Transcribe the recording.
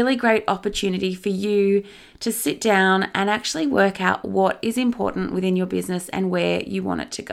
great opportunity for you to sit down and actually work out what is important within your business and where you want it to go.